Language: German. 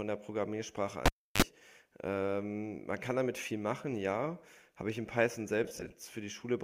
von der Programmiersprache an sich. Ähm, man kann damit viel machen, ja. Habe ich in Python selbst jetzt für die Schule